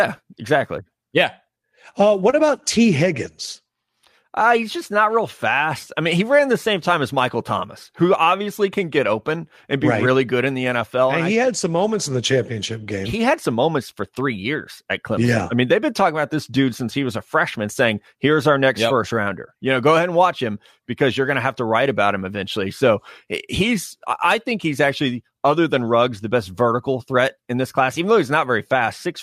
Yeah, exactly. Yeah. Uh, what about Tee Higgins? Uh, he's just not real fast. I mean, he ran the same time as Michael Thomas, who obviously can get open and be right. really good in the NFL. And, and he I, had some moments in the championship game. He had some moments for three years at Clemson. Yeah. I mean, they've been talking about this dude since he was a freshman, saying, "Here's our next yep. first rounder." You know, go ahead and watch him because you're going to have to write about him eventually. So he's, I think he's actually, other than Ruggs, the best vertical threat in this class, even though he's not very fast. Six